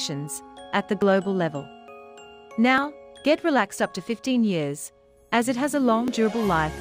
at the global level. Now, get relaxed up to 15 years as it has a long durable life